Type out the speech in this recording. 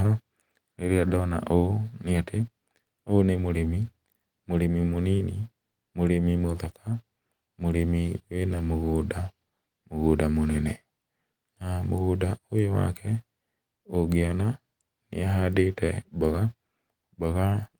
rĩrĩa ndona ũũ nĩatĩ, ũyũ nĩ mũrĩmi mũrĩmi mũnini, mũrĩmi mũthaka, mũrĩmi wĩna mũgũnda, mũgũnda mũnene. Na, mũgũnda ũyũ wake ũngĩona nĩahandĩte mboga, mboga